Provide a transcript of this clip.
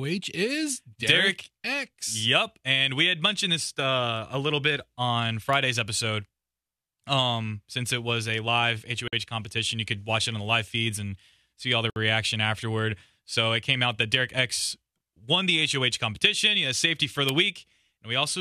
is Derek, Derek X. Yep, and we had mentioned this uh, a little bit on Friday's episode. Um, since it was a live HOH competition, you could watch it on the live feeds and see all the reaction afterward. So it came out that Derek X won the HOH competition. He has safety for the week, and we also